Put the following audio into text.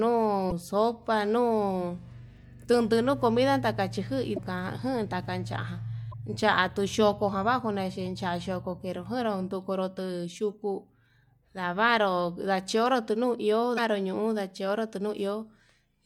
nuu sopa nuu ndunde nuu comida kaxhi kui ndoka juntaka cha'a chatu xhokojan nava kunexhi cha'a yoko kendo nguero ndukuru yo'o yuku ndavaru ndachooru tuu no iho kuu ñuu ndachoro tanuu iho